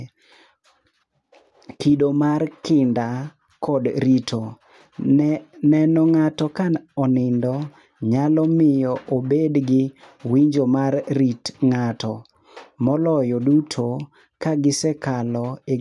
Kido mar kinda kod rito- neno ng'ato ka onindo nyalo miyo obed gi winjo mar rit ng'ato. Moloyo duto ka gisekalo e